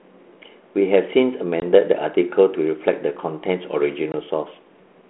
we have since amended the article to reflect the content's original source